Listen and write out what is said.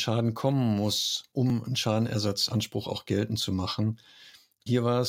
Schaden kommen muss, um einen Schadenersatzanspruch auch geltend zu machen. Hier war